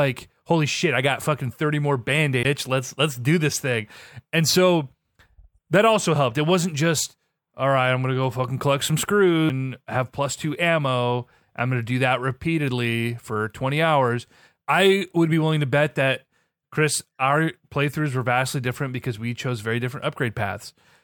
like, holy shit, I got fucking 30 more band-aids, bitch. Let's let's do this thing. And so that also helped. It wasn't just, all right, I'm gonna go fucking collect some screws can have plus two ammo. I'm gonna do that repeatedly for 20 hours. I would be willing to bet that Chris, our playthroughs were vastly different because we chose very different upgrade paths.